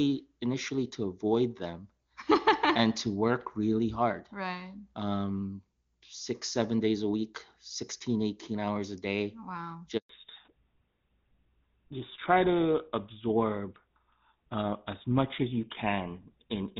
initially to avoid them and to work really hard. Right. Um, six, seven days a week, 16, 18 hours a day. Wow. Just, just try to absorb uh, as much as you can in,